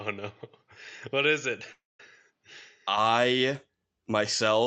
no. What is it? I myself